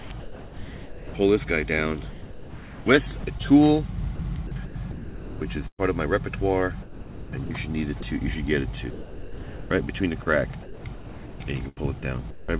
Gonna pull this guy down with a tool, which is part of my repertoire and you should need a two. You should get a two, right between the crack, and you can pull it down right